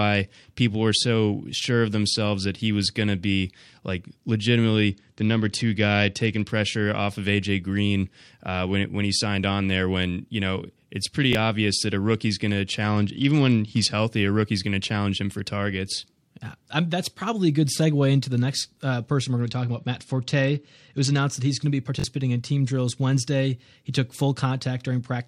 why people were so sure of themselves that he was going to be like legitimately the number two guy, taking pressure off of AJ Green uh, when it, when he signed on there. When you know it's pretty obvious that a rookie's going to challenge, even when he's healthy, a rookie's going to challenge him for targets. I'm, that's probably a good segue into the next uh, person we're going to talk about, Matt Forte. It was announced that he's going to be participating in team drills Wednesday. He took full contact during practice.